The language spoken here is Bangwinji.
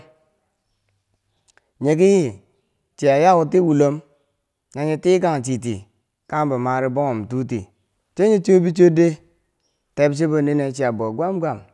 nyeki chiya yauti wulom na nye tikangchiti kanyem bo mari bonghum tu'u ti cho nyo cho bi de tebchebo nine chiya bou gwam gwam